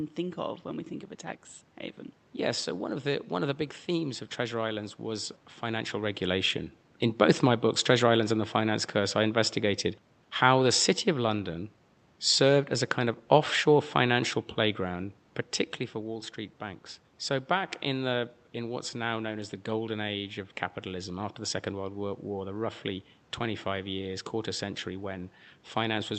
think of when we think of a tax haven. Yes. Yeah, so one of the one of the big themes of Treasure Islands was financial regulation. In both my books, Treasure Islands and the Finance Curse, I investigated how the City of London served as a kind of offshore financial playground particularly for Wall Street banks. So back in the in what's now known as the golden age of capitalism after the Second World War, the roughly 25 years, quarter century when finance was